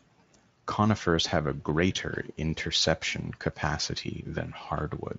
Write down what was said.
Conifers have a greater interception capacity than hardwoods.